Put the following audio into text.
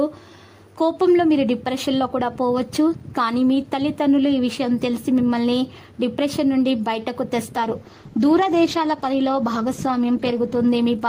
కోపంలో మీరు డిప్రెషన్లో కూడా పోవచ్చు కానీ మీ తల్లిదండ్రులు ఈ విషయం తెలిసి మిమ్మల్ని డిప్రెషన్ నుండి బయటకు తెస్తారు దూరదేశాల పనిలో భాగస్వామ్యం పెరుగుతుంది మీ